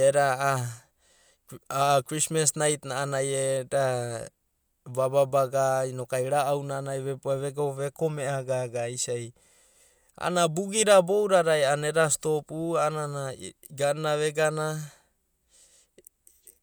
a’a eristmas night a’anana eda vaba baga’a nokuai ra’au na a’anana ai vebabaga, vego vekomea gaga isai, ana bugi da boudadai a’anana eda stopu ganana vegana